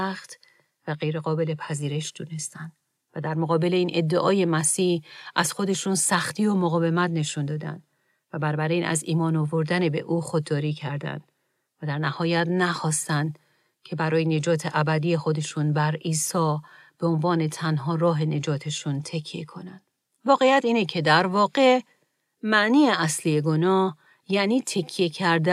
سخت و غیرقابل پذیرش دونستند و در مقابل این ادعای مسیح از خودشون سختی و مقاومت نشون دادن و بربر این از ایمان آوردن به او خودداری کردند و در نهایت نخواستند که برای نجات ابدی خودشون بر عیسی به عنوان تنها راه نجاتشون تکیه کنند. واقعیت اینه که در واقع معنی اصلی گناه یعنی تکیه کردن